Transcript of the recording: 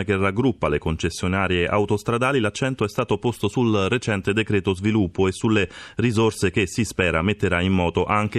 che raggruppa le concessionarie autostradali, l'accento è stato posto sul recente decreto sviluppo e sulle risorse che si spera metterà in moto anche